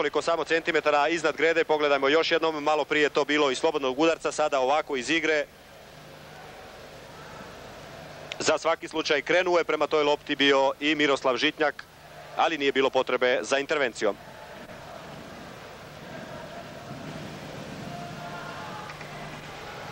samo centimetara iznad grede. Pogledajmo još jednom, malo prije to bilo i slobodnog udarca, sada ovako iz igre. Za svaki slučaj krenuo je prema toj lopti bio i Miroslav Žitnjak, ali nije bilo potrebe za intervencijom.